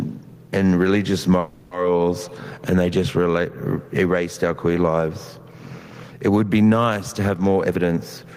and religious morals, and they just erased our queer lives. It would be nice to have more evidence